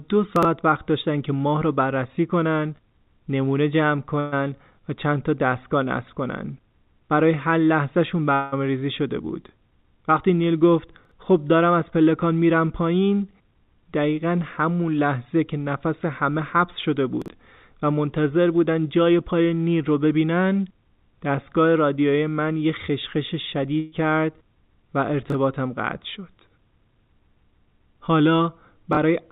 دو ساعت وقت داشتن که ماه رو بررسی کنن نمونه جمع کنن و چند تا دستگاه نصب کنن برای هر لحظهشون برنامه ریزی شده بود وقتی نیل گفت خب دارم از پلکان میرم پایین دقیقا همون لحظه که نفس همه حبس شده بود و منتظر بودن جای پای نیل رو ببینن دستگاه رادیوی من یه خشخش شدید کرد و ارتباطم قطع شد. حالا برای